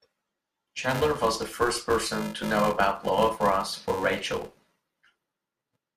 Chandler was the first person to know about love of Ross fro rachel.